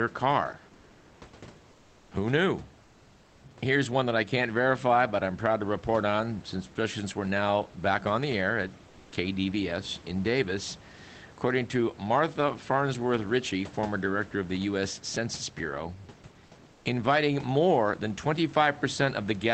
your car. Who knew? Here's one that I can't verify, but I'm proud to report on, since especially since we're now back on the air at KDVS in Davis. According to Martha Farnsworth Riche, former director of the U.S. Census Bureau, inviting more than 25% of the